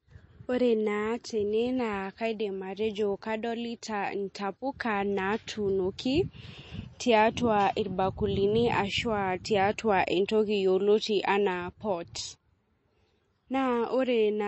Ore naa tene naa kaidim atejo kadolita ntapuka natuunoki tiatua irbakulini ashuaa tiatua entoki yioloti anaa pot . Naa ore